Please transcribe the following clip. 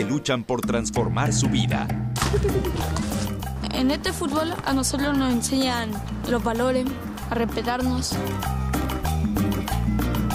luchan por transformar su vida. En este fútbol a nosotros nos enseñan los valores, a respetarnos.